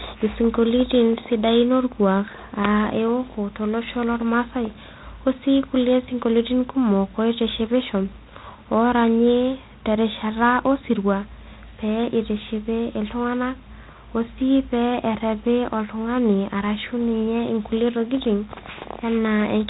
isinkolioitin sidain olkwaak aa eoku tolosho lolmasai o sii kulie sinkolioitin kumok oitishipisho oraanyii terishata osirua pee eitishipi iltung'anak o sii pee errepi oltung'ani arashu ninye inkulie tokitin anaa